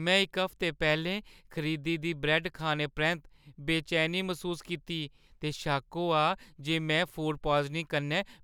में इक हफ्ता पैह्‌लें खरीदी दी ब्रैड्ड खाने परैंत्त बेचैनी मसूस कीती ते शक्क होआ जे में फूड पॉइज़निंग कन्नै